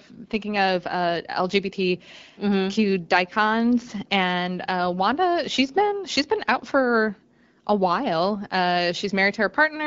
thinking of uh, LGBTQ mm-hmm. dicons. And uh, Wanda, she's been she's been out for a while. Uh, she's married to her partner.